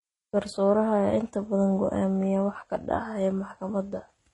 Garsooraha ayaa inta badan go'aamiya waxa ka dhacaya maxkamadda.